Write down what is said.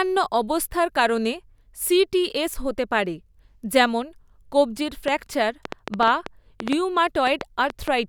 অবস্থার কারণে সিটিএস হতে পারে, যেমন কব্জির ফ্র্যাকচার বা রিউমাটয়েড আর্থ্রাইটিস।